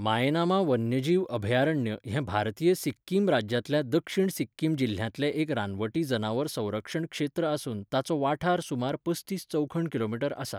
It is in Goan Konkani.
माएनामा वन्यजीव अभयारण्य हें भारतीय सिक्किम राज्यांतल्या दक्षिण सिक्किम जिल्ह्यांतलें एक रानवटी जनावर संरक्षण क्षेत्र आसून ताचो वाठार सुमार पस्तीस चौखण किलोमीटर आसा.